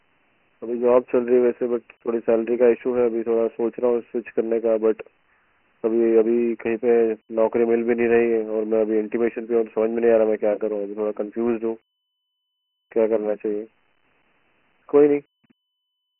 अभी जॉब चल रही है वैसे बट थोड़ी सैलरी का इशू है अभी थोड़ा सोच रहा हूँ स्विच करने का बट अभी अभी कहीं पे नौकरी मिल भी नहीं रही है और मैं अभी इंटीमेशन पे हूँ तो समझ में नहीं आ रहा मैं क्या करूँ अभी थोड़ा कंफ्यूज हूँ क्या करना चाहिए कोई नहीं